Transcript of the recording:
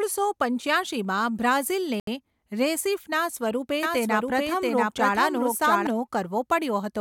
પંચ્યાશીમાં, બ્રાઝિલને રેસિફના સ્વરૂપે તેના પ્રથમ રોગચાળાનો સામનો કરવો પડ્યો હતો.